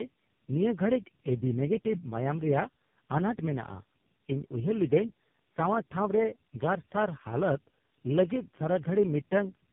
ᱱᱤᱭᱟᱹ ᱜᱷᱟᱹᱲᱤᱡ ᱮᱵᱤ ᱱᱮᱜᱮᱴᱤᱵᱷ ᱢᱟᱭᱟᱢ ᱨᱮᱭᱟᱜ ᱟᱱᱟᱴ ᱢᱮᱱᱟᱜᱼᱟ ᱾ ᱤᱧ ᱩᱭᱦᱟᱹᱨ ᱞᱤᱫᱟᱹᱧ ᱥᱟᱶᱟᱨ ᱴᱷᱟᱶ ᱨᱮ ᱜᱟᱨᱥᱟᱨ ᱦᱟᱞᱚᱛ ᱞᱟᱹᱜᱤᱫ ᱥᱟᱨᱟᱜᱷᱟᱲᱤ ᱢᱤᱫᱴᱟᱝ